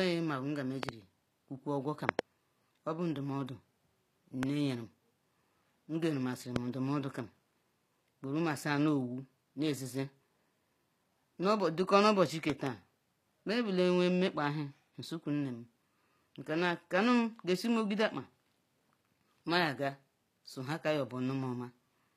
nye magu nge meh jiri kwukwo ogwo kam. Obuh ndumuoduh nne nye rum, ngerem masi ndumuodukam, gworu-masi nu owu ne-zeze. Duko nu obochike tah meh bele nwe nmekpahu nsuku nnem, nkana kanum, gezim ogbuduankpa maya ga, su haka ye oburunum oma.